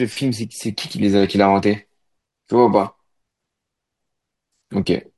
le film, c'est c'est qui qui les a, qui l'a inventé? Tu vois ou pas? Ok,